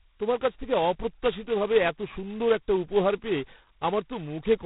তোমার কাছ থেকে অপ্রত্যাশিতভাবে এত সুন্দর একটা উপহার পেয়ে আমার তো মুখে